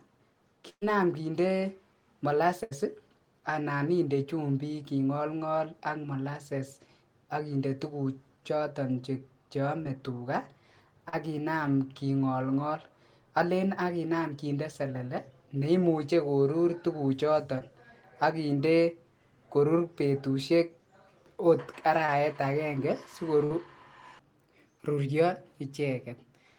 kinam kinde molases anan inde chumbik ingolngol ak molases ak inde tukuchoton cheome tukaa ak kinam kingolngol oleen ak kinaam kinde selele neimuche korur tukuchoton ak kinde korur betushek okot arawet akenge sikorurio icheket,